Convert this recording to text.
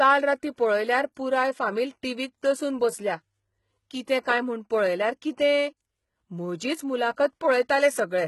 काल रातीं पळयल्यार पुराय फामील टीव्हीक दसून बसल्या. कितें काय म्हूण पळयल्यार कितें? म्हजीच मुलाखत पळयताले सगळे!